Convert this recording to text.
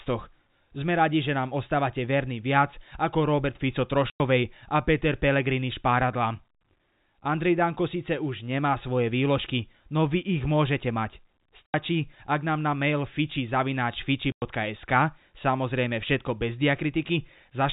Sme radi, že nám ostávate verní viac ako Robert Fico Troškovej a Peter Pellegrini Špáradla. Andrej Danko síce už nemá svoje výložky, no vy ich môžete mať. Stačí, ak nám na mail fiči fiči.sk, samozrejme všetko bez diakritiky,